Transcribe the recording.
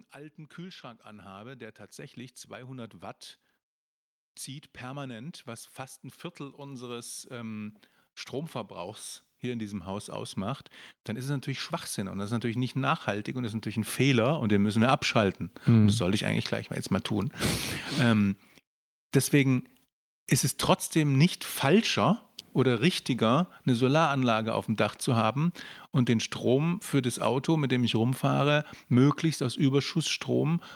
alten Kühlschrank anhabe, der tatsächlich 200 Watt zieht permanent, was fast ein Viertel unseres ähm, Stromverbrauchs hier in diesem Haus ausmacht, dann ist es natürlich Schwachsinn und das ist natürlich nicht nachhaltig und das ist natürlich ein Fehler und den müssen wir abschalten. Mhm. das sollte ich eigentlich gleich mal jetzt mal tun. Ähm, deswegen ist es trotzdem nicht falscher oder richtiger, eine Solaranlage auf dem Dach zu haben und den Strom für das Auto, mit dem ich rumfahre, möglichst aus Überschussstrom,